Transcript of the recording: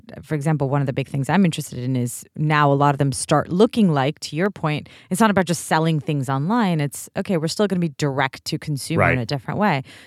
for example, one of the big things I'm interested in is now a lot of them start looking like, to your point, it's not about just selling things online. It's okay, we're still going to be direct to consumer right. in a different way.